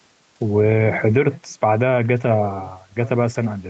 وحضرت بعدها جاتا جاتا بقى سان